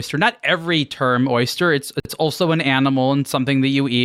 oyster. Not every term oyster, it's it's also an animal and something that you eat,